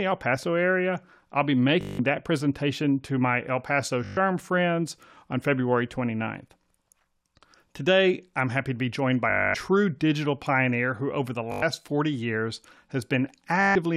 El Paso area, I'll be making that presentation to my El Paso SHRM friends on February 29th. Today, I'm happy to be joined by true digital pioneer who, over the last 40 years, has been actively